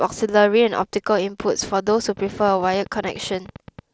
auxiliary and optical inputs for those who prefer a wired connection